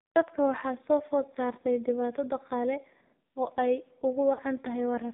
Dadka waxaa soo food saartay dhibaato dhaqaale oo ay ugu wacan tahay waraabka.